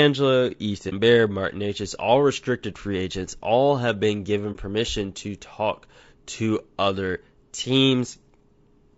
D'Angelo, Ethan Bear, Martin H's, all restricted free agents, all have been given permission to talk to other teams.